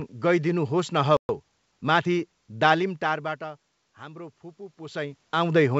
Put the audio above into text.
गइदिनुहोस् न हौ, माथि दालिमटारबाट हाम्रो फुपू पुसैँ आउँदै